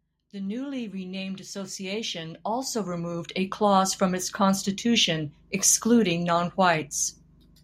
The newly renamed association also removed a clause from its constitution excluding non-whites.